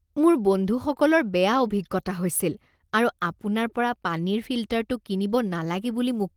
মোৰ বন্ধুসকলৰ বেয়া অভিজ্ঞতা হৈছিল আৰু আপোনাৰ পৰা পানীৰ ফিল্টাৰটো কিনিব নালাগে বুলি মোক